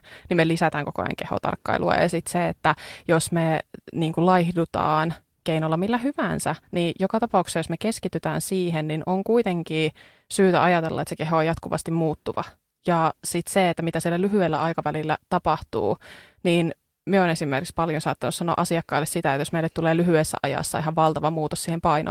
niin me lisätään koko ajan kehotarkkailua. Ja sitten se, että jos me niin kuin laihdutaan keinolla millä hyvänsä, niin joka tapauksessa, jos me keskitytään siihen, niin on kuitenkin syytä ajatella, että se keho on jatkuvasti muuttuva. Ja sitten se, että mitä siellä lyhyellä aikavälillä tapahtuu, niin me on esimerkiksi paljon saattanut sanoa asiakkaille sitä, että jos meille tulee lyhyessä ajassa ihan valtava muutos siihen painoon,